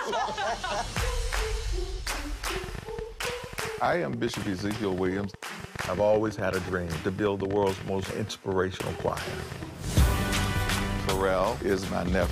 I am Bishop Ezekiel Williams. I've always had a dream to build the world's most inspirational choir. Pharrell is my nephew,